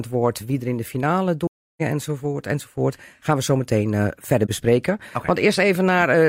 wordt wie er in de finale doordringen enzovoort, enzovoort gaan we zo meteen eh, verder bespreken. Want eerst even naar eh,